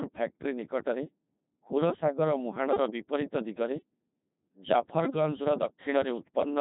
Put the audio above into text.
factory ନିକଟରେ, ହୁରସାଗର ମୁହାଣର ବିପରୀତ ଦିଗରେ, ଜାଫର୍‌ଗଞ୍ଜ୍‌ର ଦକ୍ଷିଣରେ ଉତ୍ପନ୍ନ